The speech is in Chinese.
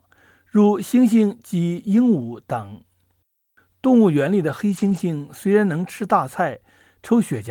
如猩猩及鹦鹉等，动物园里的黑猩猩虽然能吃大菜、抽雪茄